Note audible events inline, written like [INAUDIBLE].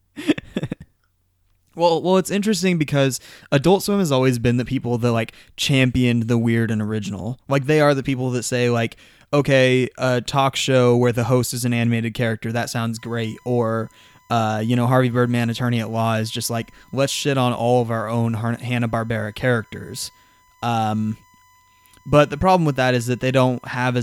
[LAUGHS] Well, well, it's interesting because Adult Swim has always been the people that like championed the weird and original. Like they are the people that say like, okay, a talk show where the host is an animated character that sounds great, or uh, you know, Harvey Birdman, Attorney at Law, is just like let's shit on all of our own Hanna Barbera characters. Um, but the problem with that is that they don't have